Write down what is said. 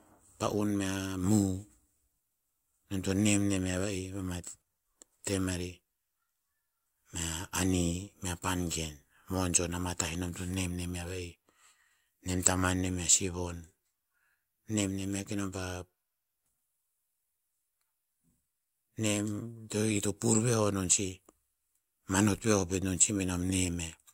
pa'un mea muu. Nom to nem nem ya va'ih pa ma tem arih, mea anii pangen mojon ama tah enom to nem nem ya va'ih. Nem tamuan nem si von, nem nem ya kenom pa nem ito pur veho non sih, manot veho pet non sih be nom nem nem ya.